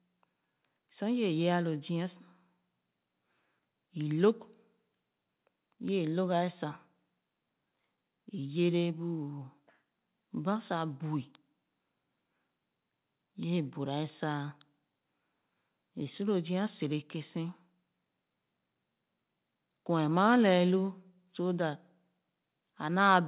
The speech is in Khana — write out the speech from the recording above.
sor ye yɛh lo zia sa i lōg ye lōg ga sa i yere bu banh sa bui ye bura sa isu lo zia serekèn san kwɛnmaa lɛɛloo so that a naa